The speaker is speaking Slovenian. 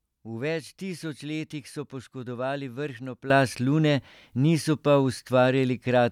V več tisoč letih so poškodovali vrhnjo plast Lune, niso pa ustvarili